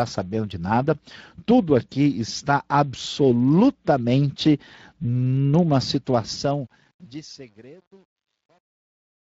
sabendo de nada, tudo aqui está absolutamente numa situação de segredo, somente